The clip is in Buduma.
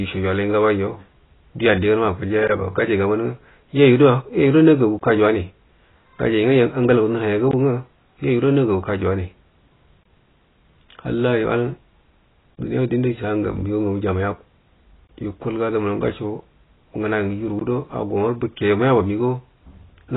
yushajo ngabaiyo di alliganma akulya yaba gajai yamunu uga yoyudo nagagu kajunane gajai nga angahigu uuuayagaga uga yoyudo magagu kayuwani hallayo wanu dnuiya dindu shangu unigan ngamu jamai yukulga damuami ngasho ngunai ugu jurudo ago bika muyaba migo